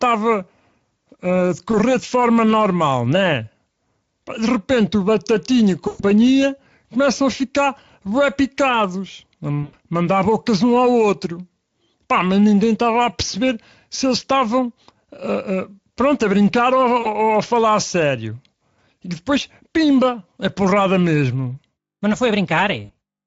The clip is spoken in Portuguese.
estava eh, a decorrer de forma normal, né? De repente o Batatinha e companhia começam a ficar repicados, a mandar bocas um ao outro. Pá, mas ninguém estava a perceber se eles estavam uh, uh, pronto a brincar ou, ou, a falar a sério. E depois, pimba, é porrada mesmo. Mas não foi a brincar, é?